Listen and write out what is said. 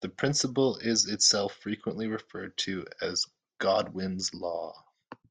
This principle is itself frequently referred to as Godwin's law.